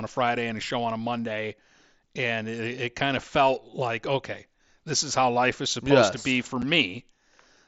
a Friday and a show on a Monday, and it, it kind of felt like okay, this is how life is supposed yes. to be for me.